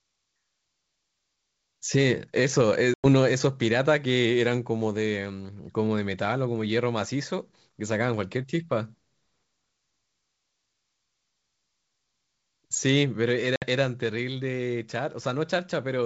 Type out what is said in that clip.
Sí, eso, es uno, de esos piratas que eran como de, mm, como de metal o como hierro macizo, que sacaban cualquier chispa. Sí, pero era, eran terrible de char, o sea, no charcha, pero